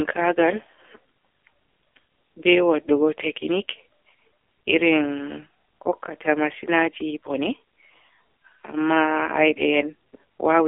lalankagal be waadugo teknik irin hokkata masiinaji bone amma ay be'en waawii